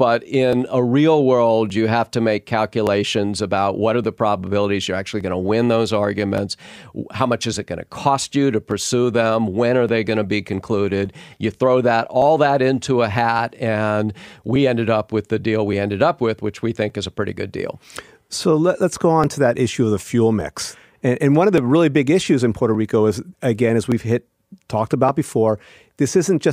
But in a real world, you have to make calculations about what are the probabilities you're actually going to win those arguments, how much is it going to cost you to pursue them, when are they going to be concluded. You throw that all that into a hat, and we ended up with the deal we ended up with, which we think is a pretty good deal. So let, us go on to that issue of the fuel mix. And, one of the really big issues in Puerto Rico is, again, as we've hit talked about before, this isn't just